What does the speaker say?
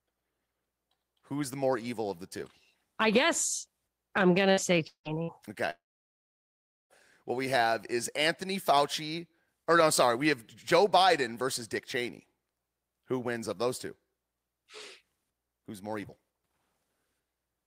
Who's the more evil of the two? I guess I'm going to say Cheney. Okay. what we have is Anthony Fauci, or no, sorry, we have Joe Biden versus Dick Cheney. Who wins of those two? Who's more evil?